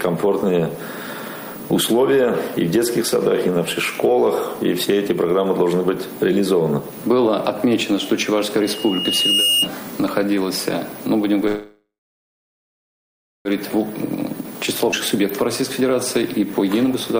комфортные условия и в детских садах, и на всех школах, и все эти программы должны быть реализованы. Было отмечено, что Чувашская республика всегда находилась, ну, будем говорить, в число лучших субъектов Российской Федерации и по единым государственным